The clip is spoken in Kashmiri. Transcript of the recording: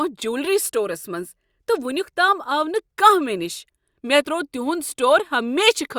برونٛہہ جویلری سٹورس منٛز تہٕ ونیک تام آو نہ کانہہ مےٚ نش۔ مےٚ تروو تُہند سٹور ہمیشہٕ